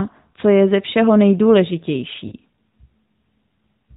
co je ze všeho nejdůležitější,